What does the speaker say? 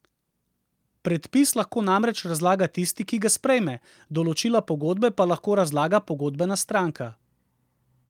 Predpis lahko namreč razlaga tisti, ki ga sprejme, določila pogodbe pa lahko razlaga pogodbena stranka.